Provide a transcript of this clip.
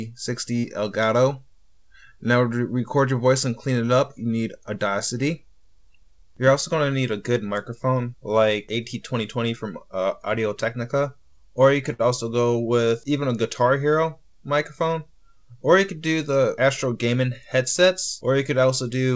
HD60 Elgato. Now to record your voice and clean it up, you need Audacity. You're also going to need a good microphone like AT2020 from uh, Audio Technica. Or you could also go with even a Guitar Hero microphone. Or you could do the Astro Gaming headsets. Or you could also do